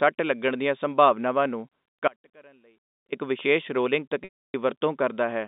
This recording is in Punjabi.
ਸੱਟ ਲੱਗਣ ਦੀਆਂ ਸੰਭਾਵਨਾਵਾਂ ਨੂੰ ਇੱਕ ਵਿਸ਼ੇਸ਼ ਰੋਲਿੰਗ ਤਕਨੀਕ ਵਰਤੋਂ ਕਰਦਾ ਹੈ।